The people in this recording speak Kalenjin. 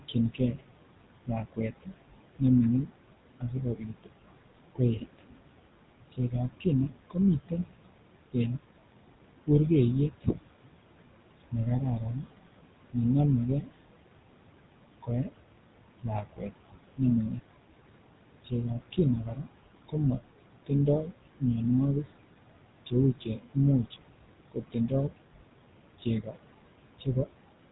chemokyinge lakwet neming'in asikobit koet chekab kina komiten en burgeyet nekararan nenomegee koe lakwet neming'in chekab kina kora komotindoo mianwokik chemuch kotinye cheko chebo